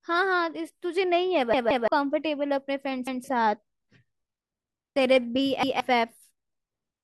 हाँ हाँ इस तुझे नहीं है भाई तू कंफर्टेबल अपने फ्रेंड्स के साथ तेरे बी एफ एफ